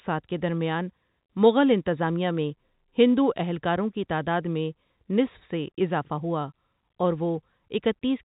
ساتھ کے درمیان، مغل انتظامیہ میں ہندو اہلکاروں کی تعداد میں نصف سے اضافہ ہوا، اور وہ اکتیس